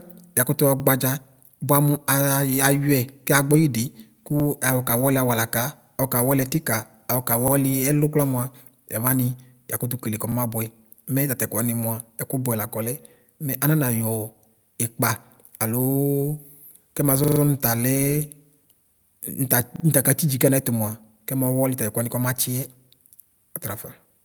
yakʋtʋ xa ɔgbadʒa bva nʋ axayayɔɛ Kagbidi kʋ ayɔ kawɔli awalaka kawɔli ɛtika ɛlʋ klʋu mʋa yavani yakʋtʋ kele kɔma bʋɛ mɛ tʋtɛkʋ wani mʋa ɛkʋbʋɛ lakɔlɛ ananayɔ ikpa alo kɛmaʒɔnʋ talɛ nʋtaka tsidʒʋi kaya wʋa kɛmɔ wɔli tatɛkʋ wani ksmatsi yɛ Ɔtalaƒa.